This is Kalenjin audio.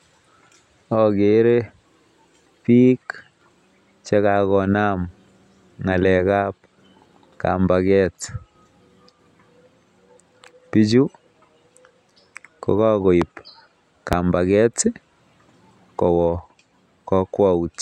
agere bik chekakonam ngalek ab kambaket bichu kokakoib kambaket Kowa kakwautit